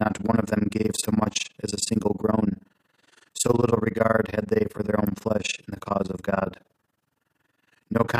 not one of them gave so much as a single groan. So little regard had they for their own flesh in the cause of God. No